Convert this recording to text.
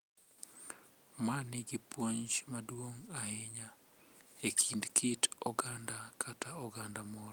Ma nigi puonj maduong’ ahinya e kind kit oganda kata oganda moro,